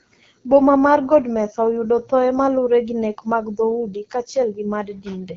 Boma mar god mesa oyudo thoe malure gi nek mag dhoudi kachiel gi mad dinde.